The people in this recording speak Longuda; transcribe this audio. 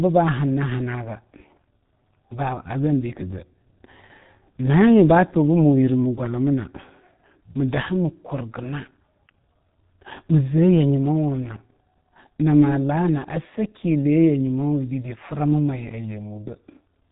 bba hanahanaga babu hagandikge, na'a eing bato bmo yir mgwalamnna mdaha mkurgna mze yanyummauwa mna namalanma assakiliye ayemubei.